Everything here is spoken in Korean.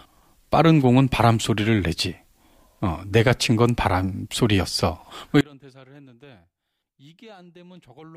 빠른 공은 바람 소리를 내지. 어, 내가 친 건 바람 소리였어. 뭐 이런 대사를 했는데 이게 안 되면 저걸로